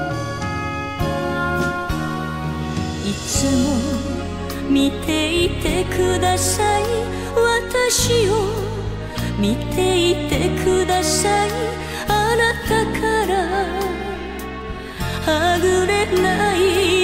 つも見ていてください私を見ててくださいあなたからはぐれない